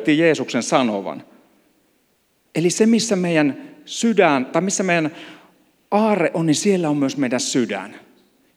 Jeesuksen sanovan. Eli se, missä meidän sydän, tai missä meidän aarre on, niin siellä on myös meidän sydän.